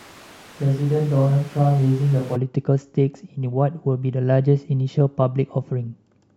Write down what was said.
President Donald Trump raising the political stakes in what would be the largest initial public offering